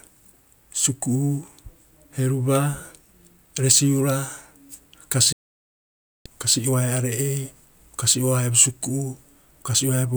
Suku'u, Heruba, Resiura, Kasi'oo, Kasi'oo haia are'ei, Kasi'oo haia bo suku'u, Kasi'oo haia bo